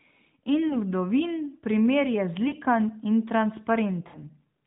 In Vdovin primer je zlikan in transparenten.